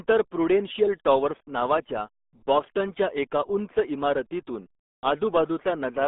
नंतर Prudential Towers नावाच्या बॉस्टनच्या एका उंच इमारतीतून आजूबाजूचा नजारा